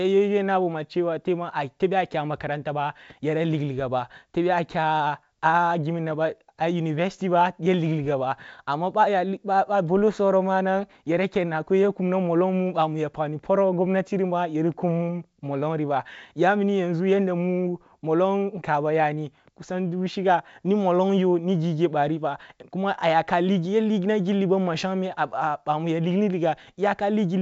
wabina fare tebe a kya makarantaba ya lig ligga ba, tebe a kya university ba ya lig ligga ba, ъa abolo soro manang ya knmmna mollong mu ъamu yara pagni poro govenatiri yiri kum mullong ri ba ya wuni yanȝu yanda mu mollong nkaba yani kusan dubu shiga ni molong yo ni gige bariba kuma ya lina gilli ba